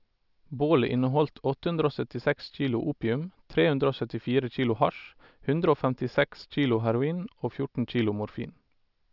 Bålet inneholdt åtte hundre og søttiseks kilo opium, tre hundre og søttifire kilo hasj , hundre og femtiseks kilo heroin og fjorten kilo morfin.